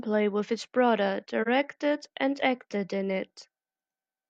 with his brother, directed and acted in it.